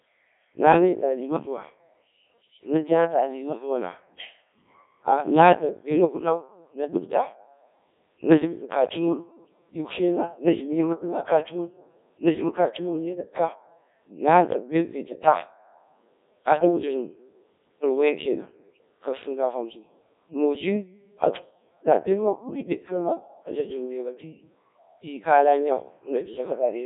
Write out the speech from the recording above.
nane dani maduwon nija dani maduwa, na dak ben akunau na ɗibda, natlemn kaci mon ikwtle a nəjlamu kacimon i adatka, nadak ben-be jata aɗa wujirin irwen kenan ƙak sinkafam so mujim datenman kuribe aja irwiyagatu i kalan yau aja jijadara